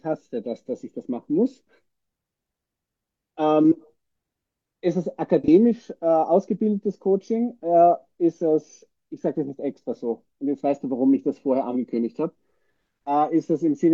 hasse das, dass ich das machen muss. Ähm, ist es akademisch äh, ausgebildetes Coaching? Äh, ist es, ich sage das nicht extra so. Und jetzt weißt du, warum ich das vorher angekündigt habe. Ah, ist das im Sinne